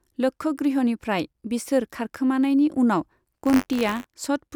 लक्षगृहनिफ्राय बिसोर खारखोमानायनि उनाव कुन्तिया छठ